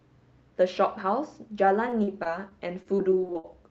the Shophouse Jalan Nipah and Fudu Walk